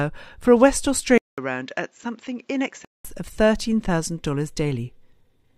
for a West Australia round at something in excess of $13,000 daily.